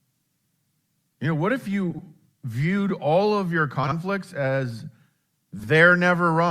You know, what if you viewed all of your conflicts as they're never